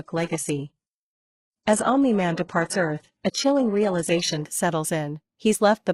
legacy. As Omni-Man departs Earth, a chilling realization settles in, he's left the